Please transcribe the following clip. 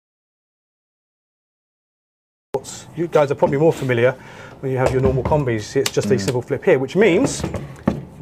really what's you guys are probably more familiar when you have your normal combis. See, it's just mm. a simple flip here, which means